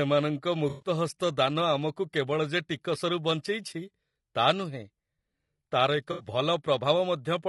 ସେମାନଙ୍କ ମୁକ୍ତହସ୍ତ ଦାନ ଆମକୁ କେବଳ ଯେ ଟିକସରୁ ବଞ୍ଚେଇଛି ତା' ନୁହେଁ, ତା'ର ଏକ ଭଲ ପ୍ରଭାବ ମଧ୍ୟ